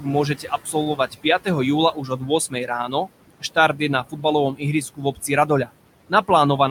môžete absolvovať 5. júla už od 8. ráno, štart je na futbalovom ihrisku v obci Radoľa. Naplánovaná